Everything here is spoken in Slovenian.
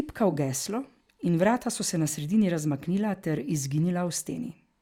vtipkal geslo in vrata so se na sredini razmaknila ter izginila v steni.